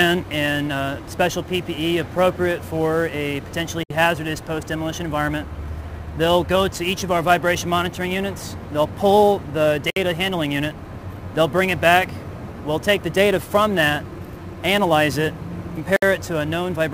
in in uh, special PPE appropriate for a potentially hazardous post-demolition environment. They'll go to each of our vibration monitoring units. They'll pull the data handling unit. They'll bring it back. We'll take the data from that, analyze it, compare it to a known